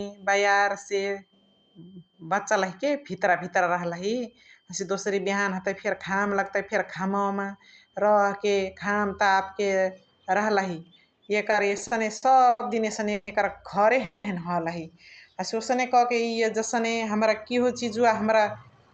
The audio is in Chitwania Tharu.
बयार से बछलही के भितर भितर रहलहि । हसे दोसारी बिहान हतइ फेरी घम लग्तइ फेरी घमउ मा रह के घम ताप के रहलहि । एकर एसने सब दिन एकर एसने घरे हैने हलही । हसे ओसने कह क एय जसने हमरा किहो चिजुवा हमरा